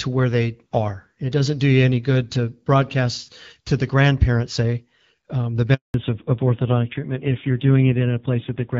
to where they are. It doesn't do you any good to broadcast to the grandparents, say, um, the benefits of, of orthodontic treatment if you're doing it in a place that the